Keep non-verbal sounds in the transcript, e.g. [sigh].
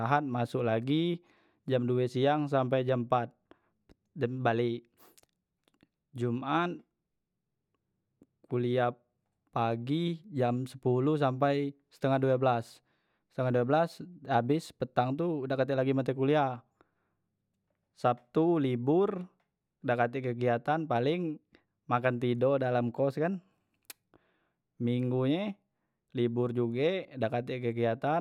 masok lagi jam due siang sampai jam empat dem balek [hesitation] jumat kuliah pagi jam sepoloh sampai setengah due belas, setengah due belas abes petang tu dak katek lagi mata kuliah, sabtu libor dak katek kegiatan paleng makan tido dalam kos kan [hesitation] minggunye libur juge dak katek kegiatan.